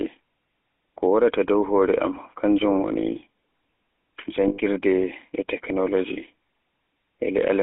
ko waraata do hore am kanjum woni Janngirde e teknolooji, e le'al